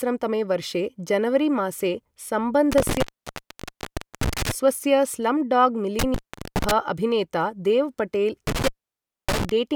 तमे वर्षे जनवरीमासे सम्बन्धस्य स्वस्य स्लमडॉग् मिलियनेर् अभिनेता देव पटेल डेटिङ्ग्